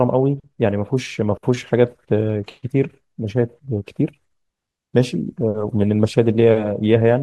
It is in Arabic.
قوي يعني ما فيهوش ما فيهوش حاجات آه، كتير مشاهد كتير ماشي آه، من المشاهد اللي هي اياها يعني